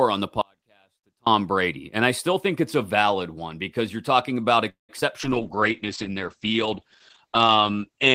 on the Tom Brady, and I still think it's a valid one because you're talking about exceptional greatness in their field. Um,